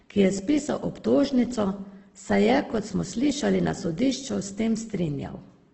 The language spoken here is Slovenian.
ki je spisal obtožnico, se je, kot smo slišali na sodišču, s tem strinjal.